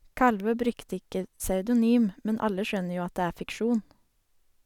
Kalvø brukte ikke pseudonym, men alle skjønner jo at det er fiksjon.